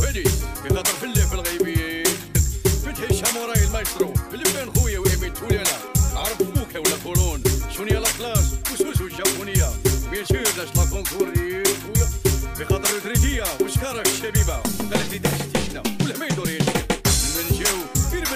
مايسترو اللي بين خويا ويميتو لي انا عرف بوكا ولا كورون شوني لا كلاس وسوس والجابونية بيان سور لاش لا كونكوري خويا في خاطر التريدية وشكارك الشبيبة بلدي دحشتي حنا والحميد وريشتي من جاو يربن